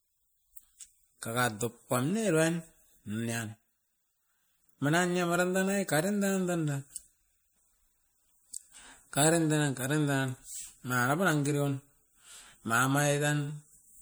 kakat dop pan ne, uruain minian. Manain nia maran danai karin danda na, karin danan, karin danan nanaga rapara girion. Mamai dan